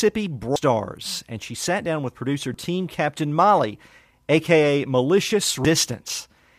Brawl Stars, and she sat down with producer team captain Molly, aka Malicious Resistance,